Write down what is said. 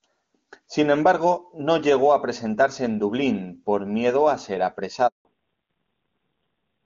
Sin embargo, no llegó a presentarse en Dublín por miedo a ser apresado.